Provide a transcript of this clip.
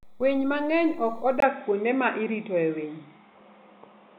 Winy mang'eny ok odak kuonde ma iritoe winy.